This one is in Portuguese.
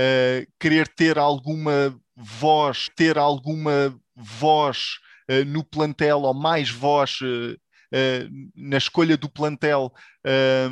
querer ter alguma voz no plantel ou mais voz na escolha do plantel. Ehm,